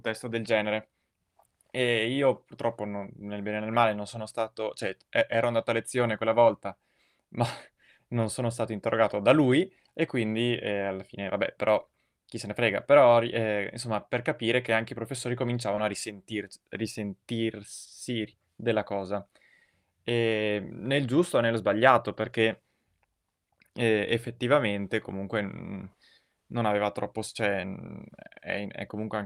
contesto del genere. E io purtroppo non, nel bene e nel male non sono stato, cioè ero andato a lezione quella volta, ma non sono stato interrogato da lui e quindi eh, alla fine, vabbè, però chi se ne frega, però eh, insomma per capire che anche i professori cominciavano a risentir, risentirsi della cosa, e nel giusto e nello sbagliato, perché eh, effettivamente comunque... Mh, mm, non aveva troppo, cioè, è, è, comunque anche